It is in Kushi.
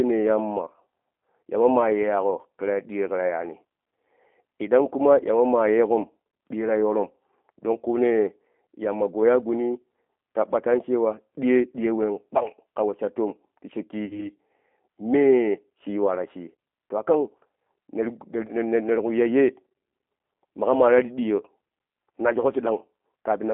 yamma, yamma ma yiyaaƙo ke ta ya ɗiyoo ka yaani idan kuma yamma maa yeƙom diyooi ta yoorom longkunee yamma goya guni taɓɓatan cewa diyooi diyooi ween kpang ka we sha toom ti shakki mee shii yuwa ta shii to a kan ne ne ne ti ku ya yee maƙo ma ta ri diyoo najoƙo tidang kafin nan